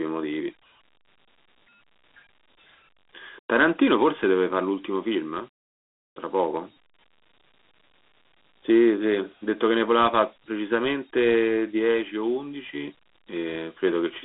motivi. Tarantino forse deve fare l'ultimo film, eh? tra poco. Sì, sì, ha detto che ne voleva fare precisamente 10 o 11 e credo che ci